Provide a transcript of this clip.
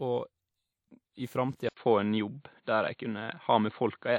Og i framtida få en jobb der jeg kunne ha med folk å gjøre.